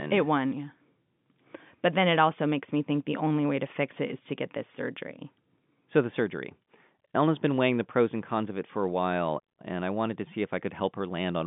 It won, yeah. But then it also makes me think the only way to fix it is to get this surgery. So the surgery. Elna's been weighing the pros and cons of it for a while, and I wanted to see if I could help her land on